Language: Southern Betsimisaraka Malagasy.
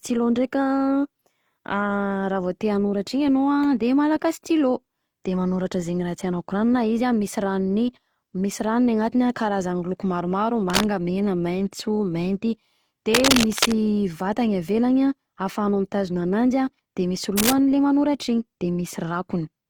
stylo ndreka, an raha vao te hanoratra iny anao an, de malaka stylo de manoratra zegny raha tiagnao koragnina izy an, izy an misy ranony, misy ranony anatiny an, karazany loko maromaro manga, mena, maitso, mainty, de misy vatany avelany an, afahanao mitazona ananjy an, de misy lohany le manoratra iny de misy rakony.